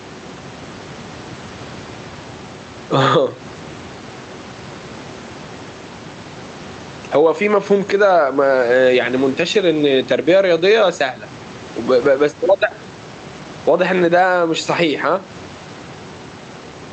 آه. هو في مفهوم كده ما- يعني منتشر إن تربية رياضية سهلة وب- ب- بس واضح واضح إن ده مش صحيح ها؟